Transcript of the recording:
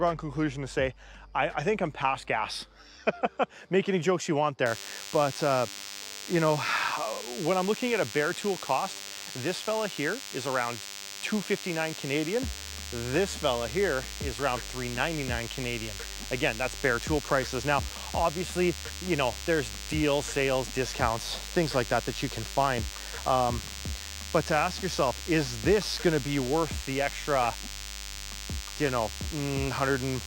conclusion to say I, I think I'm past gas. Make any jokes you want there, but. Uh, you know, when I'm looking at a bare tool cost, this fella here is around 259 Canadian. This fella here is around 399 Canadian. Again, that's bare tool prices. Now, obviously, you know, there's deals, sales, discounts, things like that that you can find. Um, but to ask yourself, is this gonna be worth the extra you know, 140